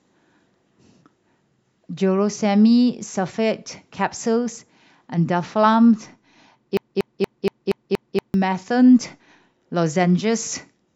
Glucosamine Sulfate Capsules and Difflams Menthol Lozenges